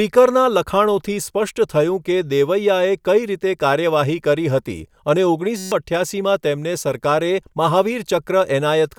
ફ્રિકરના લખાણોથી સ્પષ્ટ થયું કે દેવૈઆએ કઈ રીતે કાર્યવાહી કરી હતી અને ઓગણીસો અઠ્યાસીમાં તેમને સરકારે મહાવીર ચક્ર એનાયત